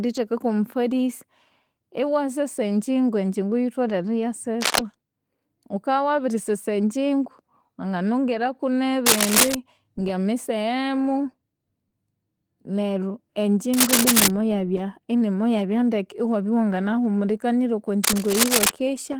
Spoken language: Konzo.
wabirithekaku omufalisi, iwasesa enjingu, enjingu yitholere iyaseswa. Ghukabya wabirisesa enjingu, wanginongeraku nebindi, ngemiseghemu neryo enjingu ibwa inimuyabya inimuyabya ndeke. Iwabya iwanginahumulikanira okwanjingu eyi iwakesya.